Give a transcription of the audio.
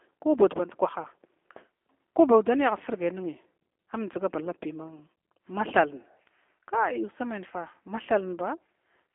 kuba ud band kwah udan yaha surgai mungya an dʒga balapay mathalna kai usa manfa ma thanlba